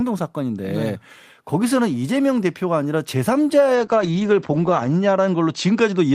사건인데 네. 거기서는 이재명 대표가 아니라 제3자가 이익을 본 거 아니냐라는 걸로 지금까지도